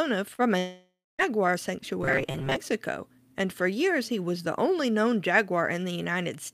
from a jaguar sanctuary in Mexico, and for years he was the only known jaguar in the United